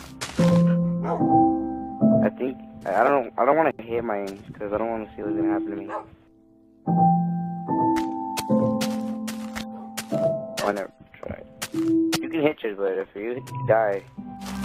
I think I don't. I don't want to hit my because I don't want to see what's gonna happen to me. I oh, never tried. You can hit your but if you, you die.